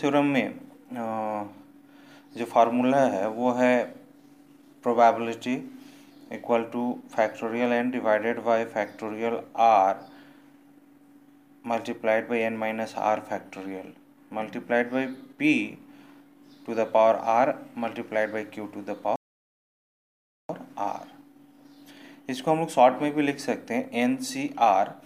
theorem में जो formula है वो है probability equal to factorial N divided by factorial are multiplied by N minus are factorial multiplied by p to the power are multiplied by Q to the power r इसको हम लोग short में भी लिख सकते हैं एन सी आर